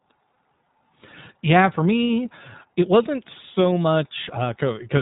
yeah, for me, it wasn't so much uh, COVID, because